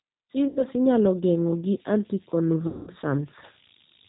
Seiures inyalo geng'o gi anticonvulsants.